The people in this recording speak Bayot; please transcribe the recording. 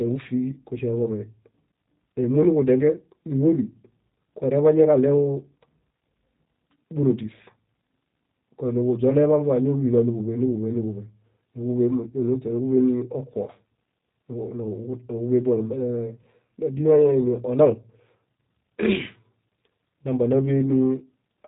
ġúfiġi kuŝeŋ kuḃei. Moniġudiangen níġarui kooreḃaŋen kaɭew bórotis koniġuźoneḃan biḃañõn bíḃi níġuḃe. muśe niġuḃeniokuoh níġuḃeḃolo melele nadili nañanionau